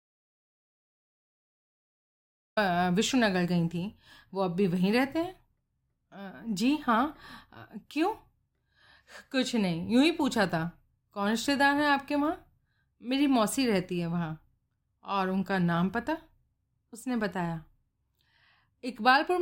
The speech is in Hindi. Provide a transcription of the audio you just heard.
विश्वनगर गई थी वो अब भी वहीं रहते हैं जी हाँ क्यों कुछ नहीं यूं ही पूछा था कौन रिश्तेदार हैं आपके वहाँ मेरी मौसी रहती है वहाँ और उनका नाम पता उसने बताया इकबालपुर